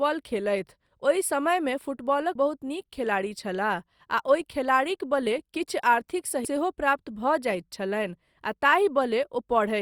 खेलथि ओहि समयमे फुटबॉलक बहुत नीक खेलाड़ी छलाह आ ओहि खेलाड़ीक बले किछु आर्थिक सहयोग सेहो प्राप्त भऽ जाइत छलनि आ ताहि बले ओ पढ़थि।